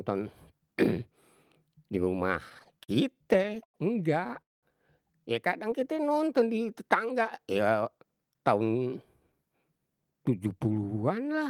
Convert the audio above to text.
tonton di rumah kite enggak ya kadang kita nonton di tetangga ya tahun tuju puluhan lah.